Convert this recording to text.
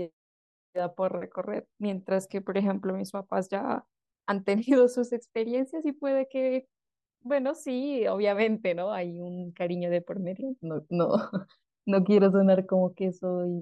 por recorrer, mientras que, por ejemplo, mis papás ya han tenido sus experiencias y puede que, bueno, sí, obviamente, ¿no? Hay un cariño de por medio, no, no, no quiero sonar como que soy